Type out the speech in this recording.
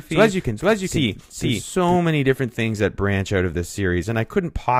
So as you can see, there's so many different things that branch out of this series, and I couldn't